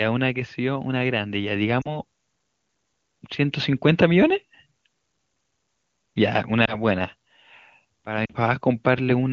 Ya, una que sé yo, una grande. Ya, digamos, 150 millones. Ya, una buena. Para mis papás comprarle